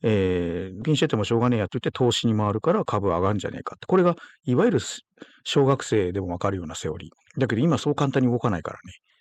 え金しててもしょうがねえやって言って投資に回るから株上がるんじゃねえかって。これが、いわゆる小学生でもわかるようなセオリー。だけど今そう簡単に動かないからね。